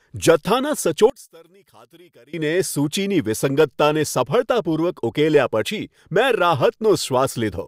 જથ્થાના સચોટ સ્તરની ખાતરી કરીને, સૂચીની વિસંગતતાને સફળતાપૂર્વક ઉકેલ્યા પછી, મેં રાહતનો શ્વાસ લીધો.